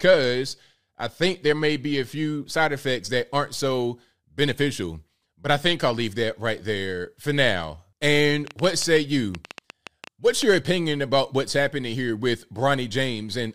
because I think there may be a few side effects that aren't so beneficial. But I think I'll leave that right there for now. And what say you? What's your opinion about what's happening here with Bronny James and